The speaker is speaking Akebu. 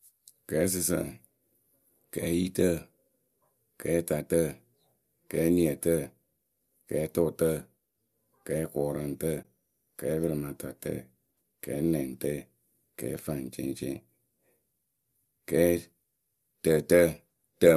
Kɛɛsɨsɨŋyǝ, kɛɛyitǝyǝ, kɛɛtatǝyǝ, kɛɛniǝtǝyǝ. kɛɛtʊtǝyǝ kɛɛkʊʊraŋtǝ, kɛɛpǝrɩmatatǝyǝ, kɛɛnɛŋtǝyǝ kɛɛfaŋceŋceŋtǝyǝ kɛɛnɛŋtǝyǝ, kɛɛfaŋceŋceŋ, kɛɛ tǝtǝyǝ,